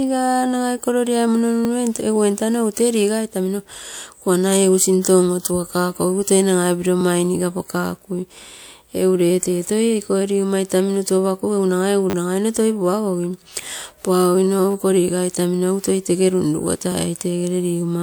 mainigaa nagai kolo liaimunno nunnumm, egu entano egu tee lisa itamino kuanai sinto on-otugakakogigu toi nagai upiro mainigapakakui. Egu lee tee toi tege liga itamino tuopakugu nagai egu toi puagogim, puaga gino egu iko lisa itamino tege runrugotai, tegere ligomma